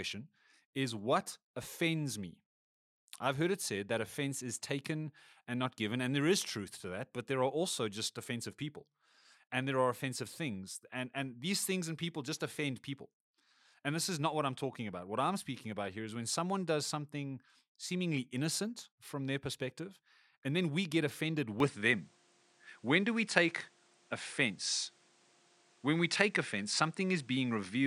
question is what offends me? I've heard it said that offense is taken and not given, and there is truth to that, but there are also just offensive people and there are offensive things and and these things and people just offend people and this is not what i'm talking about what i'm speaking about here is when someone does something seemingly innocent from their perspective and then we get offended with them when do we take offense when we take offense something is being revealed